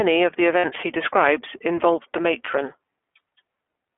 Many of the events he describes involved the matron.